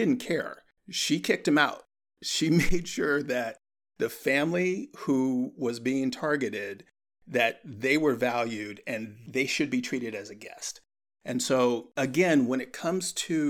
didn't care. She kicked him out. She made sure that the family who was being targeted that they were valued and they should be treated as a guest. And so again, when it comes to